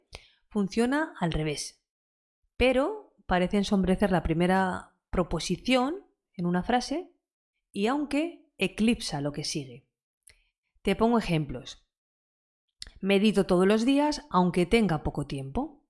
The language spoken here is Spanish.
funciona al revés. Pero parece ensombrecer la primera proposición en una frase y aunque eclipsa lo que sigue. Te pongo ejemplos. Medito todos los días aunque tenga poco tiempo.